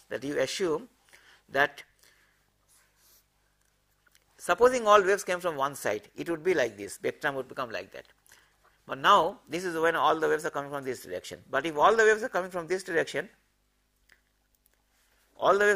that you assume that supposing all waves came from one side it would be like this spectrum would become like that. But now this is when all the waves are coming from this direction but if all the waves are coming from this direction all the waves